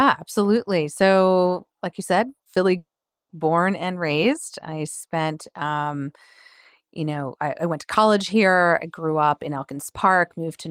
absolutely. So, like you said, Philly born and raised. I spent, um, you know, I, I, went to college here. I grew up in Elkins Park, moved to